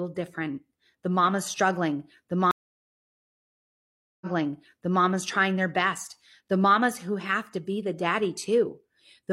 different, the mamas struggling, the mamas trying their best, the mamas who have to be the daddy too, the